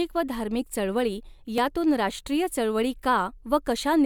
व धार्मिक चळवळी यातून राष्ट्रीय चळवळी का व कशा